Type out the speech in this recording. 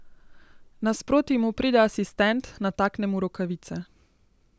Nasproti mu pride asistent, natakne mu rokavice.